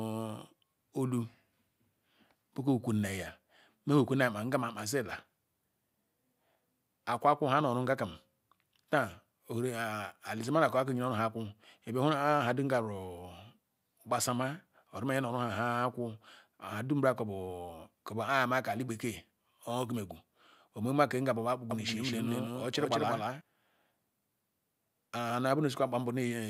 ne-elu beke kuna nya bekam okunanyi azi la akwa oku hag na oru nhekam tah ure-ah ali zema-na beh ku orbadum ngaru gbasama iyene ruma hsh aku ohadum nbara kabu ah meh kah ali-gbeke okememeku nlenu ochiri kpala ah ayi bu neh suku akpa nu nzim neh